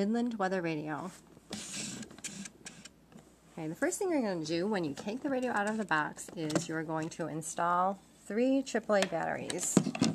Midland Weather Radio. Okay, the first thing you're going to do when you take the radio out of the box is you're going to install three AAA batteries